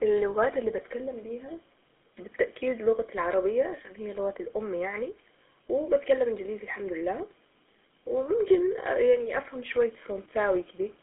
الواد اللي بتكلم بيها بالتأكيد لغتي العربية عشان هي لغتي الام يعني وبتكلم انجليزي الحمد لله وممكن يعني افهم شوية فرنساوي كده